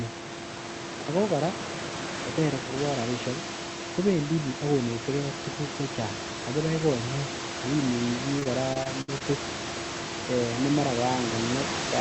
ako kora koter akobo rapisiek ih kobendii biik akonetegee tuguk chechang, kakibai konyek kakimungyi kora metit ne mara koan kong'et koa